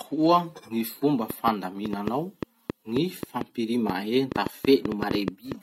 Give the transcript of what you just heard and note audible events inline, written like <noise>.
Ahoa <noise> ny fomba fandaminanao ny fampirima enta feno mare bibiky?